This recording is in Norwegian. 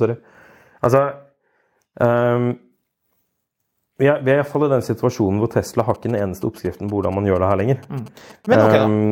sorry. Altså um, vi er, vi er fall i den situasjonen hvor Tesla har ikke den eneste oppskriften på hvordan man gjør det her lenger. Mm. Men ok, da. Ehm,